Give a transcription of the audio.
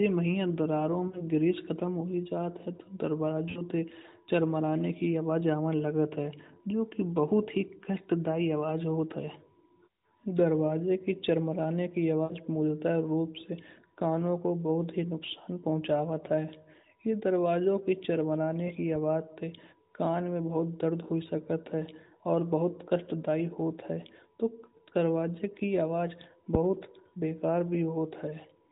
में ही दरारो गिरीश खत्म हो जात हय। तो दरबार में ते चर्मराने की आवाज आवन लगत है। जो कि बहुत ही कष्टदायी आवाज होत है। दरवाजे के चर्मराने की आवाज मौजूद रूप से कानन को बहुत ही नुकसान पहुंचावत है। यह दरवाजों के चार मरने की आवाज ते कान में बहुत दर्द हो सकत है। और बहुत कष्टदायी होत है। तो दरवाजे की आवाज बहुत बेकार भी होत है।